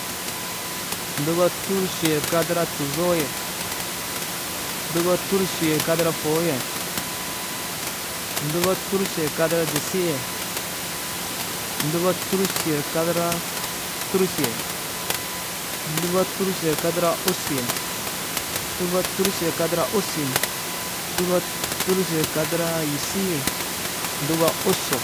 dûba tûrusu ye kadara tuzoo ye, dûba tûrusu ye kadara fôu ye, dûba tûrusu ye kadara disii ye, dûba tûrusu ye kadaraa tûrusu ye, dûba tûrusu ye kadara ussu ye, dûba tûrusu ye kadara ussu ye, dûba tûrusu ye kadara yîsii ye, dûba ussu.